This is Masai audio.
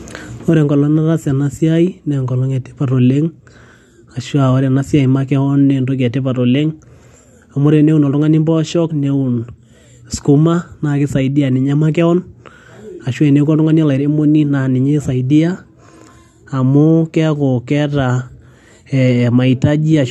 Ore enkolong nataasa ena siai, naa enkolong etipat oleng',arashu aa ore ena siai makewon naa entoki etipat oleng',amu ore teneun oltungani emboosho neun sukuma nisaidia ninye makewon arashuu teneeku oltungani olairemoni naa ninye isaidia, amu keeku keeta mahitaji arashu